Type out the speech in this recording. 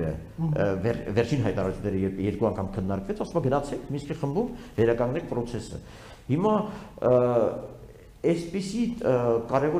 վերջին հայտարարությունները երբ երկու անգամ քննարկվեց, ասում է գնացեք Մինսկի խմբում վերականգնեք process-ը։ Հիմա այսպիսի կարևոր